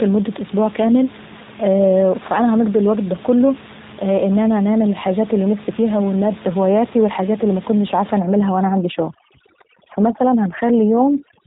لمدة اسببوع كامل فانا هنقضي الوكت دا كله ان انا نعمل الحاجات اللي نفسي فيها ونمارس هواياتي ونعمل الحاجات اللي مكنتش عارفة نعملها لما كان عندي شغل. فمثلا هنخلي يوم